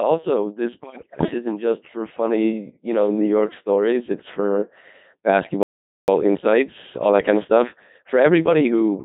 also, this podcast isn't just for funny, you know, New York stories. It's for basketball insights, all that kind of stuff. For everybody who